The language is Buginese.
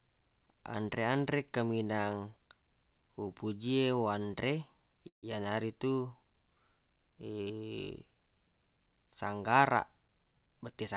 Anre-anre kaminang upojie wanre yanaritu sanggaraq bette